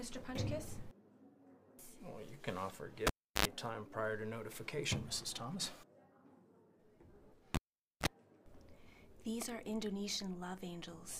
Mr. Punchkiss? Well, you can offer gifts time prior to notification, Mrs. Thomas. These are Indonesian love angels.